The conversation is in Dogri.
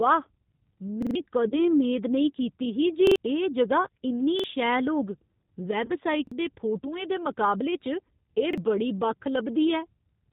वाह् ! में कदें मेद नेईं कीती ही जे एह् जगह इन्नी शैल होग। वैबसाइट दे फोटुएं दे मकाबले च एह् बड़ी बक्ख लभदी ऐ।